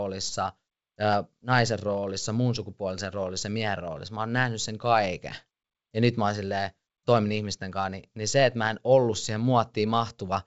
roolissa, ja naisen roolissa, muun sukupuolisen roolissa, miehen roolissa. Mä oon nähnyt sen kaiken. Ja nyt mä oon silleen, toimin ihmisten kanssa, niin, niin se, että mä en ollut siihen muottiin mahtuva,